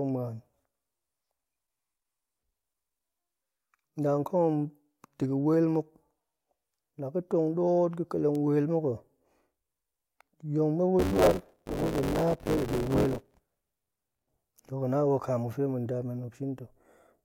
muan, lakong tong dega̱ wel muk laga̱ tong ɗoot ga̱ ƙa̱leng wel muk hok yong ma̱p ga̱ da̱ar tong ga̱ ga̱ na pega̱ de wellok, to ga̱na wakam ga̱fe ma̱ nda men ma̱p shin to ga̱